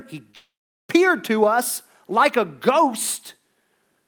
He appeared to us like a ghost,